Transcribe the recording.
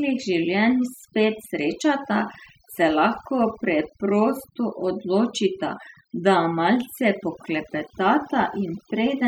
življenj spet srečata, se lahko preprosto odločita, da malce poklepetata, in preden